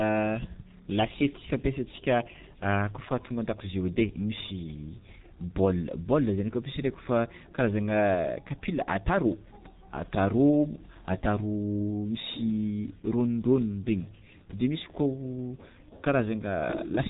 lasety fampiasatsika kôfa tônga adakozia edy e misy bola, bola zany ka ampiasagna kôfa karazana kapila ata rô ata rô ata rô misy ronindroniny rengny de misy koa karazagna